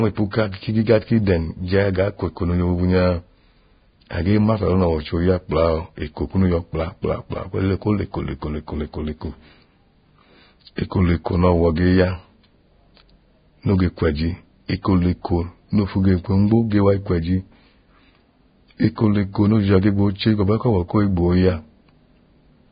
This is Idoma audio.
nmiipu ka kigi ga k'idẹm jaa gaa kweko noo yọ boobu nyaa agee ma k'ọda n'ọwọicho ya kplaa eko kunu yọ kpla kpla kpla olen ko leko leko leko leko leko. Eko leko n'ọọwọ gee ya no ge kwẹji eko leko noofu gee nmo ge wai kwẹji, eko leko no ojuja ge gboo che gbọbu ẹẹ k'ọọwọ koi gboo ya.